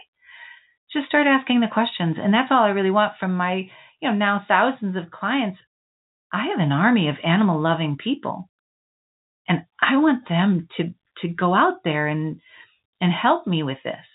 Just start asking the questions. And that's all I really want from my, you know, now thousands of clients. I have an army of animal loving people and I want them to, to go out there and, and help me with this.